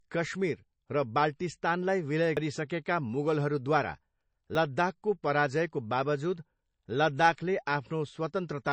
कश्मीर र बाल्टिस्तानलाई विलय गरिसकेका मुगलहरूद्वारा लद्दाखको पराजयको बावजुद, लद्दाखले आफ्नो स्वतन्त्रता